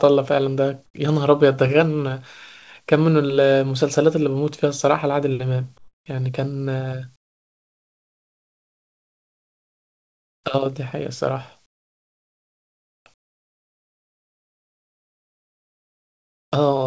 الله فعلا ده يا نهار ابيض ده كان كان من المسلسلات اللي بموت فيها الصراحة لعادل امام يعني كان اه دي حقيقة الصراحة اه اه